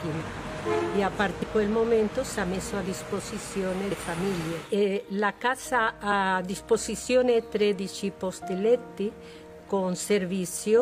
macchina. e a partire quel momento si è messo a disposizione famiglie. E la casa ha a disposizione 13 posti letti con servizio,